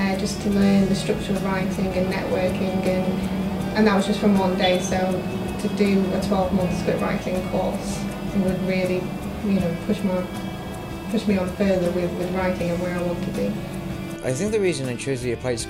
uh, just to learn the structure of writing and networking and, and that was just from one day so to do a 12 month script writing course would really you know push my push me on further with, with writing and where I want to be. I think the reason I chose the Applied